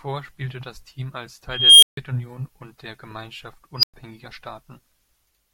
spielte das Team als Teil Sowjetunion und der Gemeinschaft Unabhängiger Staaten.